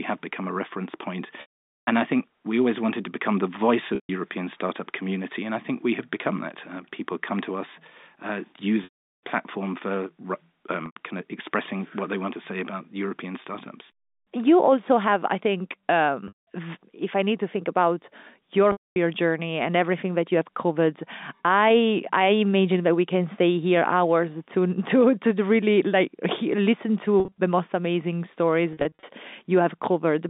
have become a reference point. And I think we always wanted to become the voice of European startup community. And I think we have become that. Uh, people come to us, uh, use platform for um, kind of expressing what they want to say about European startups you also have, I think, um, if I need to think about your career journey and everything that you have covered, I I imagine that we can stay here hours to to to really like he, listen to the most amazing stories that you have covered.